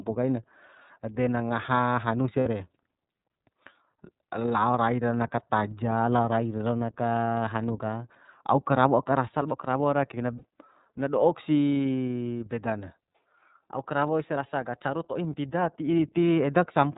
kaina de na ngaha hanu siare lao rai ro aka taja lao rai reron aka hanu ka au karawo aka rasa lao karawo ara na bed na do'ok si beda na au karawo ese rasa ka caru to'i mpida ti ti edak sampun